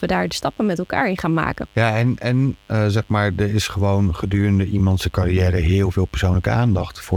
we daar de stappen met elkaar in gaan maken. Ja, en, en eh, zeg maar, er is gewoon gedurende gedurende iemand zijn carrière heel veel persoonlijke aandacht voor